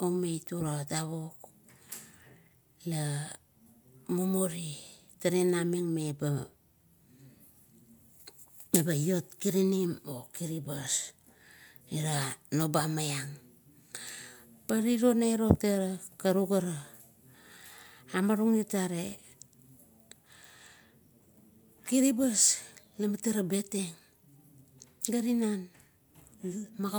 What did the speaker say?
ga omaet tavuk la mumuri. Tale na meng meba, meba iot kirinim okiribas ira noba maiang. Pa tiro nairo tara karukara. Amarung it are kiribas la tara betieng, ga rinan